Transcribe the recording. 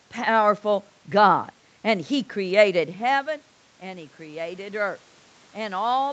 powerful God. And he created heaven and he created earth. And all